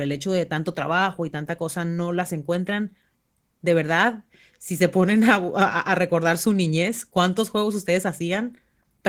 el hecho de tanto trabajo y tanta cosa no las encuentran, de verdad, si se ponen a, recordar su niñez, cuántos juegos ustedes hacían,